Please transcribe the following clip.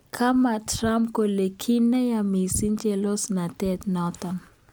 Kama Trump kole ki neya missing chelesosnatet notok.